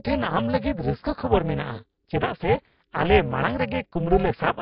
ᱴᱷᱮᱱ ᱟᱢ ᱞᱟᱹᱜᱤᱫ ᱨᱟᱹᱥᱠᱟᱹ ᱠᱷᱚᱵᱚᱨ ᱢᱮᱱᱟᱜᱼᱟ ᱪᱮᱫᱟᱜ ᱥᱮ ᱟᱞᱮ ᱢᱟᱲᱟᱝ ᱨᱮᱜᱮ ᱠᱩᱢᱲᱩ ᱞᱮ ᱥᱟᱵ